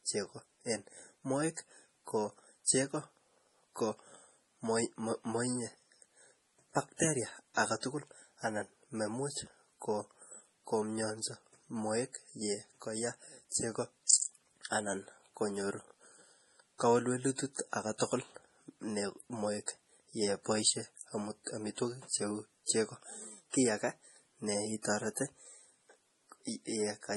cheko en moek , ko cheko ko matinye bakteria agetugul anan maimuchi komiansovmoek yekaye cheko. Ko anan konyor kowelwelutik alak tugul yebaishen amituagig cheuu chego kiagas netoreti yeka